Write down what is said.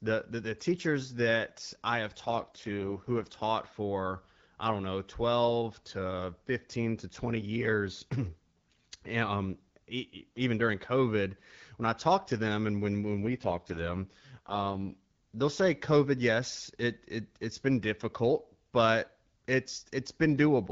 the, the the teachers that I have talked to who have taught for I don't know twelve to fifteen to twenty years. um, e- even during COVID, when I talk to them and when, when we talk to them, um, they'll say COVID. Yes, it, it it's been difficult, but it's it's been doable,